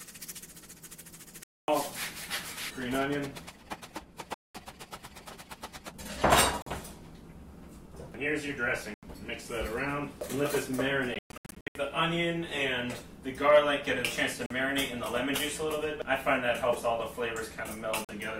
salt, green onion. And here's your dressing. Mix that around and let this marinate. If the onion and the garlic get a chance to marinate in the lemon juice a little bit, I find that helps all the flavors kind of meld together